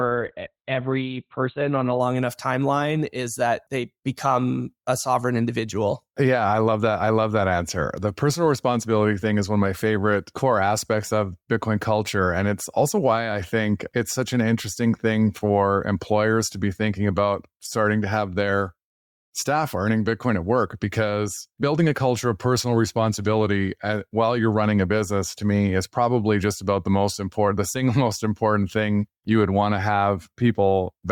for every person on a long enough timeline is that they become a sovereign individual yeah, I love that. I love that answer. The personal responsibility thing is one of my favorite core aspects of Bitcoin culture. And it's also why I think it's such an interesting thing for employers to be thinking about starting to have their staff earning Bitcoin at work because building a culture of personal responsibility at, uh, while you're running a business to me is probably just about the most important, the single most important thing you would want to have people